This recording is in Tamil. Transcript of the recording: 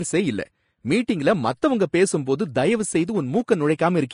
இல்ல, மீட்டிங்ல மத்தவங்க பேசும்போது தயவுசெய்து உன் மூக்க நுழைக்காம